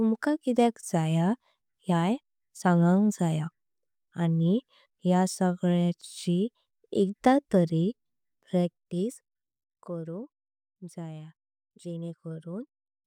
तुमका कितेक जाय याय सगांक जाय। अनि या सगळ्या ची एकदा तरी प्रॅक्टिस करून वाचांक